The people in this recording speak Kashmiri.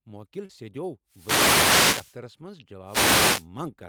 موکِل سِیدیوو وکیل سٕندِس دفترس منٛز جوابن ہٕنز منگ